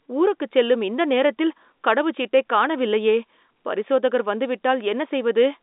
ஊருக்குச் செல்லும் இந்த நேரத்தில் கடவுச்சீட்டைக் காணவில்லையே... பரிசோதகர் வந்துவிட்டால் என்ன செய்வது..